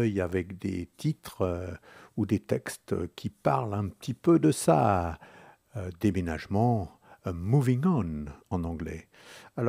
avec des titres euh, ou des textes qui parlent un petit peu de ça. déménagement, Moving On en anglais.